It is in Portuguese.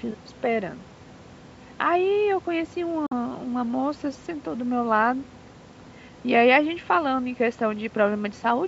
fila esperando. Aí eu conheci uma, uma moça, sentou do meu lado. E aí a gente falando em questão de problema de saúde,